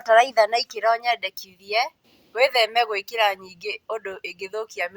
bataraitha na ikĩro nyendekithie, wĩtheme gwĩkĩra nyingĩ ũndũ ĩngĩthũkia